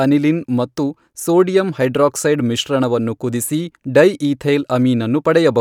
Aniline ಮತ್ತು sodium hydroxide ಮಿಶ್ರಣವನ್ನು ಕುದಿಸಿ ಡೈಈಥೈಲ್ ಅಮೀನನ್ನು ಪಡೆಯಬಹುದು.